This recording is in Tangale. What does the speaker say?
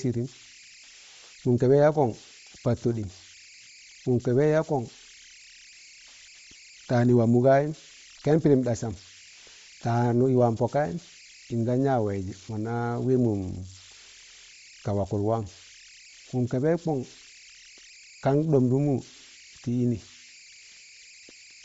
sịrịm, mụn kẹbẹị ya kọn par tọɗịm, mụn kẹbẹị ya kọn taan i wa mọ mụ ga yịm kẹn pịrịm ɗasam, taan ị wam pọ kayịm ịn gan ya waịzị mọ na wẹ mụm ga wakụl wam mụm kẹbẹị kọn kan ɗọmdụ mụ tị ịnị